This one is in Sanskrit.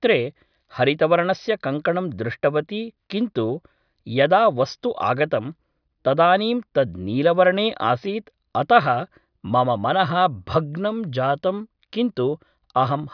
हरितवर्णस्य कङ्कणं दृष्टवती किन्तु यदा वस्तु आगतं तदानीं तद् नीलवर्णे आसीत् अतः मम मनः भग्नं जातं किन्तु अहं